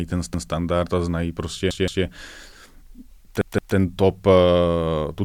ten standard a znají prostě ten top, eh, tu